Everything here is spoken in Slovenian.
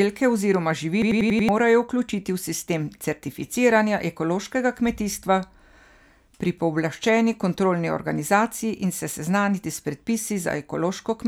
pridelke oziroma živila, morajo vključiti v sistem certificiranja ekološkega kmetijstva pri pooblaščeni kontrolni organizaciji in se seznaniti s predpisi za ekološko